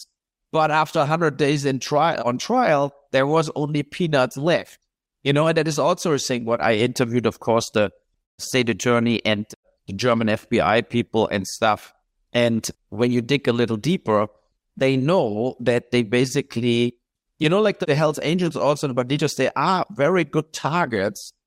But after 100 days in trial on trial, there was only peanuts left. You know, and that is also a thing what I interviewed, of course, the state attorney and the German FBI people and stuff. And when you dig a little deeper, they know that they basically, you know, like the Hells Angels also, but they just, they are very good targets